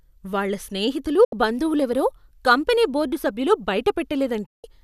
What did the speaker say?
వాళ్ళ స్నేహితులు, బంధువులేవరో కంపెనీ బోర్డు సభ్యులు బయటపెట్టలేదంటే